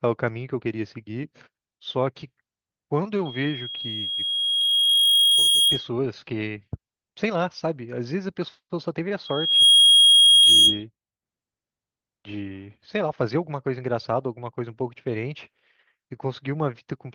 é o caminho que eu queria seguir, só que quando eu vejo que outras pessoas que, sei lá, sabe? Às vezes a pessoa só teve a sorte de, de, sei lá, fazer alguma coisa engraçada, alguma coisa um pouco diferente e conseguir uma vida